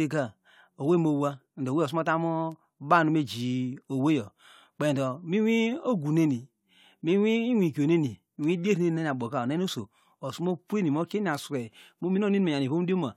pueneteka owey mowa ndo owey osmu otamu banu meji oweyo kpey ndo minwi oguneni minwi nwikioneni nwidierna eniaboka onany oso osumu pueni mokieni aswey momene okunu wnimenyani vomdioma